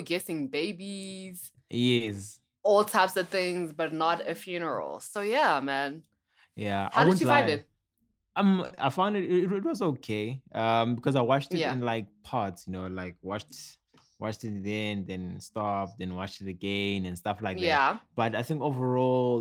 guessing babies. Yes. All types of things, but not a funeral. So yeah, man. Yeah. How I did you lie. find it? Um, I found it, it, it was okay. Um, because I watched it yeah. in like parts, you know, like watched watched it then, then stopped, then watched it again and stuff like yeah. that. Yeah. But I think overall